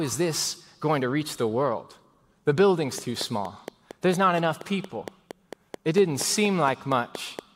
is this going to reach the world? The building's too small, there's not enough people. It didn't seem like much,